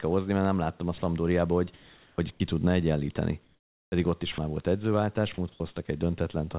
hozni, mert nem láttam a Szamdóriába, hogy, hogy ki tudna egyenlíteni. Pedig ott is már volt edzőváltás, múltkor hoztak egy döntetlent a